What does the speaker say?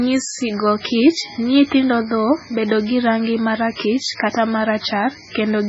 Ranyisigo kich: Nyithindo tho, bedo gi rangi ma rakich kata ma rachar, kendo